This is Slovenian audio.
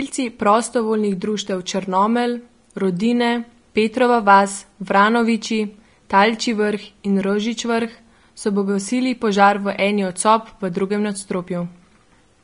prostovoljnih društev Črnomelj, Rodine, Petrova vas, Vranoviči, Talčji vrh in Rožič vrh so pogasili požar v eni od sob v drugem nadstropju.